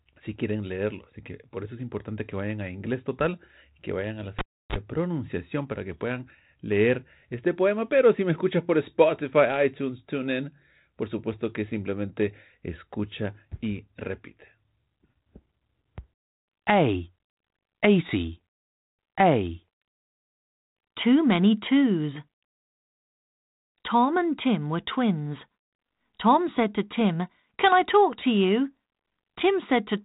si quieren leerlo. Así que por eso es importante que vayan a inglés total y que vayan a la de pronunciación para que puedan leer este poema. Pero si me escuchas por Spotify, iTunes, TuneIn, por supuesto que simplemente escucha y repite. A. Eighty. A. Too many twos. Tom and Tim were twins. Tom said to Tim, Can I talk to you? Tim said to